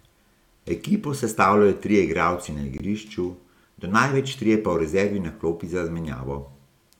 Ekipo sestavljajo trije igralci na igrišču, do največ trije pa v rezervi na klopi za menjavo.